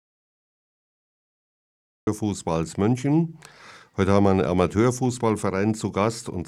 Amateurfußballs München. Heute haben wir einen Amateurfußballverein zu Gast und